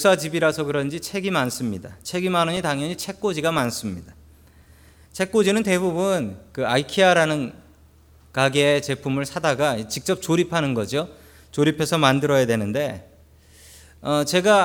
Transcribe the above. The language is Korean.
집이라서 그런지 책이 많습니다. 책이 많으니 당연히 책꽂이가 많습니다. 책꽂이는 대부분 그 아이키아라는 가게의 제품을 사다가 직접 조립하는 거죠. 조립해서 만들어야 되는데 어, 제가